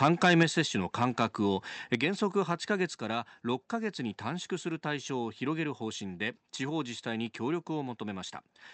3回目接種の間隔を原則8ヶ月から6ヶ月に短縮する対象を広げる方針で地方自治体に協力を求めました